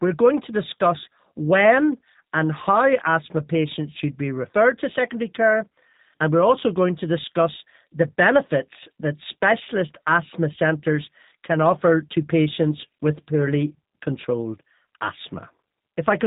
We're going to discuss when and how asthma patients should be referred to secondary care and we're also going to discuss the benefits that specialist asthma centres can offer to patients with poorly controlled asthma. If I could